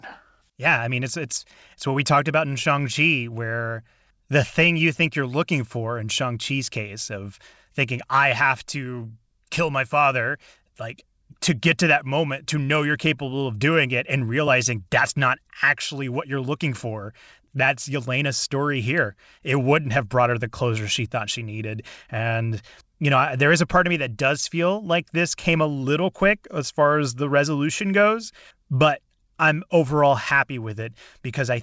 Yeah, I mean, it's it's it's what we talked about in Shang Chi, where the thing you think you're looking for in Shang-Chi's case of thinking, I have to kill my father, like to get to that moment, to know you're capable of doing it and realizing that's not actually what you're looking for. That's Yelena's story here. It wouldn't have brought her the closure she thought she needed. And, you know, there is a part of me that does feel like this came a little quick as far as the resolution goes, but I'm overall happy with it because I